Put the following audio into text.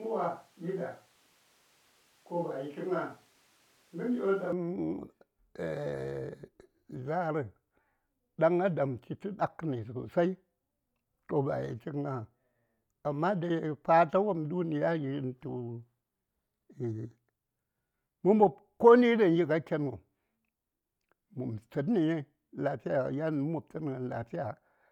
uwa yiɗa ko ba yi chik ŋa? ŋryoɗaŋ za:r ɗan adam chitə ɗakəni sosai ko ba yi chik ŋa? amma dai fata wopm du:ni yan yintu mə mob koni ɗaŋ yi ŋa ken wom mə tsənni lafiya yan mə mob tsəŋən lafiya